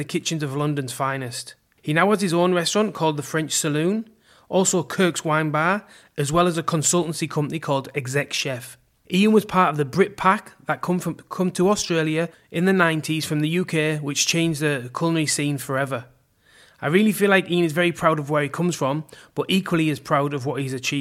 the kitchens of London's finest. He now has his own restaurant called The French Saloon, also Kirk's Wine Bar, as well as a consultancy company called Exec Chef. Ian was part of the Brit Pack that come, from, come to Australia in the 90s from the UK, which changed the culinary scene forever. I really feel like Ian is very proud of where he comes from, but equally is proud of what he's achieved,